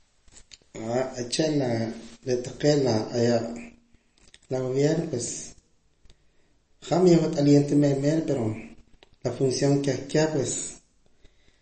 uche' la re' taqee la gobierno pues han yah man wat'aliim ta mero mero pero la función keh keh pues